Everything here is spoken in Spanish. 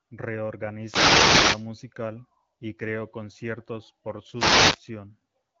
Reorganizó la vida musical y creó conciertos por suscripción.